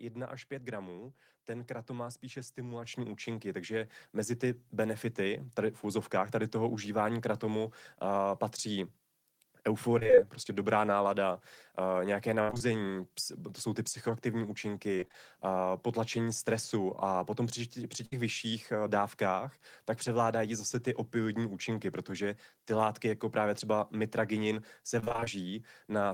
1 až 5 gramů ten kratom má spíše stimulační účinky, takže mezi ty benefity tady v úzovkách tady toho užívání kratomu eh, patří euforie, prostě dobrá nálada, uh, nějaké nabuzení, to jsou ty psychoaktivní účinky, uh, potlačení stresu a potom při, při těch vyšších eh, dávkách tak převládají zase ty opioidní účinky, protože ty látky, jako právě třeba mitraginin, se váží na